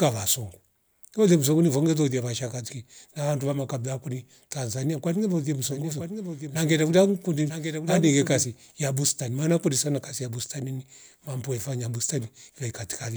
vasongu weli kusoliv livwoli ngolilia vashakatli na wandu wamo kabla akure tanzania kwa vurule loli sunguso na ngera ujagu kundi nambi ekase ya bustani maana tulisoma kasi ya bustani mambu we fanya bustari ve katika